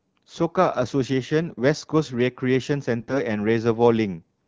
Soka Association West Coast Recreation Centre and Reservoir Link